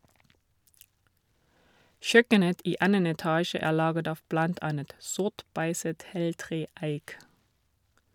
Kjøkkenet i annen etasje er laget av blant annet sort, beiset heltre eik.